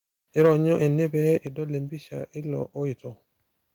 ironyo ene pee idol empisha eilo oito